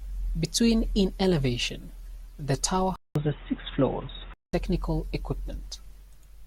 Between in elevation, the tower houses six floors for technical equipment.